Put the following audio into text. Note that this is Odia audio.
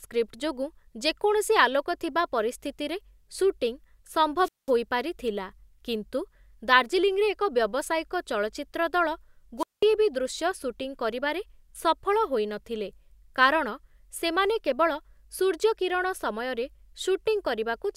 ସ୍କ୍ରିପ୍ଟ ଯୋଗୁ ଯେକୌଣସି ଆଲୋକ ଥିବା ପରିସ୍ଥିତିରେ ସୁଟିଂ ସମ୍ଭବ ହୋଇପାରିଥିଲା, କିନ୍ତୁ ଦାର୍ଜିଲିଂରେ ଏକ ବ୍ୟବସାୟିକ ଚଳଚ୍ଚିତ୍ର ଦଳ ଗୋଟିଏ ବି ଦୃଶ୍ୟ ସୁଟିଂ କରିବାରେ ସଫଳ ହୋଇନଥିଲେ, କାରଣ ସେମାନେ କେବଳ ସୂର୍ଯ୍ୟକିରଣ ସମୟରେ ସୁଟିଂ କରିବାକୁ